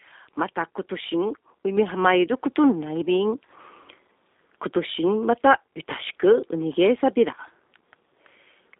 またクトシン海浜いるクトン内便クトシンまたゆたしくうにげさびら